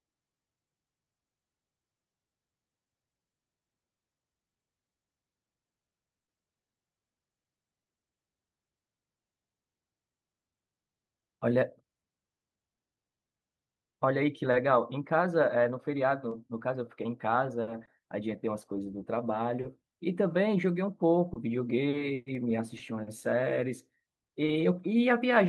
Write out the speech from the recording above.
Olha, olha aí que legal. Em casa, eh, no feriado, no caso, eu fiquei em casa, adiantei umas coisas do trabalho e também joguei um pouco, videogame, assisti umas séries. E, eu- e a viagem,